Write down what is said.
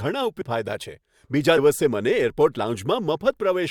ઘણા ઉપયોગી ફાયદા છે. બીજા દિવસે મને એરપોર્ટ લાઉન્જમાં મફત પ્રવેશ